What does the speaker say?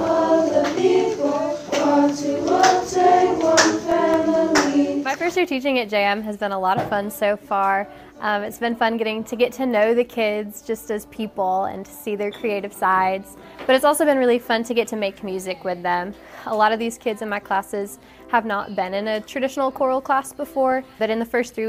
First-year teaching at JM has been a lot of fun so far. Um, it's been fun getting to get to know the kids just as people and to see their creative sides. But it's also been really fun to get to make music with them. A lot of these kids in my classes have not been in a traditional choral class before, but in the first three